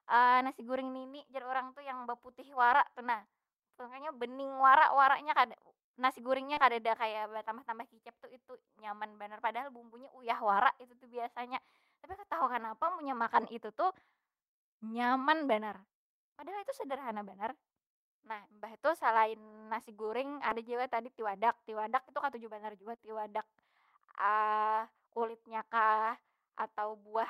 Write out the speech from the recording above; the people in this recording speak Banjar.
nasi goreng nini jar urang tu yang baputih wara tu nah. Pokonya bening wara- waranya nasi gorengnya kadada kaya batambah- tambah kicap tu itu nyaman banar. Padahal bumbunya uyah wara itu tu biasanya. Tapi katahu kanapa munnya makan itut tu, nayman banar. Padahal itu tu sederhana banar. Nah, mbah tu selain nasi goreng ada jua tadi tiwadak. Tiwadak itu katuju banar jua tiwadak. kulitnya kah, atau buahnya